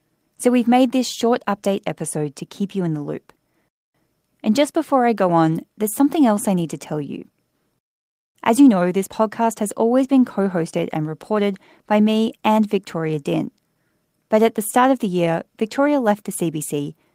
So, we've made this short update episode to keep you in the loop. And just before I go on, there's something else I need to tell you. As you know, this podcast has always been co hosted and reported by me and Victoria Dent. But at the start of the year, Victoria left the CBC